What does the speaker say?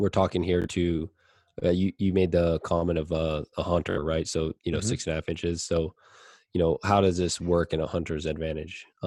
talking here to uh, you you made the comment of uh, a hunter, right? So you know, mm-hmm. six and a half inches. So you know, how does this work in a hunter's advantage?